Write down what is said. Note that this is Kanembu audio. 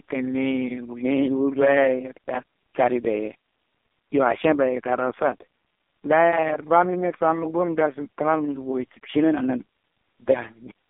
kanneiye, nguri laya ye kak kani daayei, yowo ašemmbe ye kam rassa, layaye rawunimi rawunumbun ngaaso klanummro wajibcina nangando.